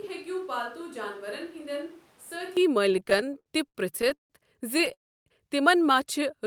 ہیٚکِو پالتو جانوَرن ہِنٛدٮ۪ن سٲتھی مٲلِکن تہِ پٕرٛژِھتھ زِ تِمن ما چھےٚ